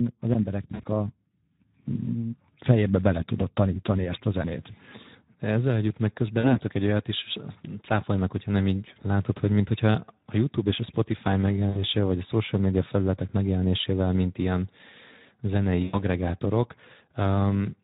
az embereknek a mm, fejébe bele tudott tanítani ezt a zenét. De ezzel együtt meg közben látok egy olyat is, és cáfolj meg, hogyha nem így látod, hogy mint hogyha a YouTube és a Spotify megjelenésével, vagy a social media felületek megjelenésével, mint ilyen zenei agregátorok, um,